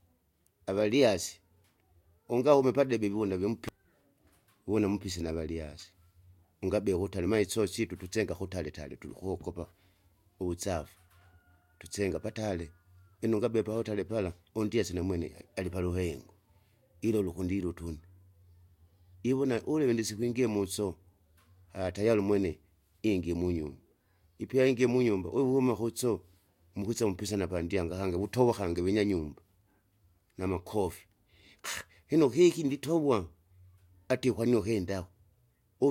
avalyasi, ungaume padebe wigona wimpu. Uwona mumpisi navalyasi, ungabea ukuta alima iso syitu tusenga kutale tale tulikokopa, uvusafu, tusenga patale, lino ungabie pavotare pala, undyasi namwene alipaluhengo ilole ukundilu utunu iwona ulewe ndisikwingie musoo, tayari umwene ingie munyumba, ipya ingie munyumba wewuma kuchoo, mukwisa mupisana pandyanga ahange ukutova kangi vinyanyumba, namakofi lino kiki nditogwa. Atie kwanini ukinda akwa,